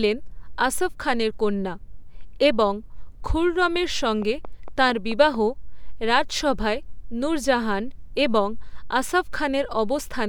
ছিলেন আসফ খানের কন্যা এবং খুর্‌রমের সঙ্গে তাঁর বিবাহ রাজসভায় নূরজাহান এবং আসফ খানের অবস্থানকে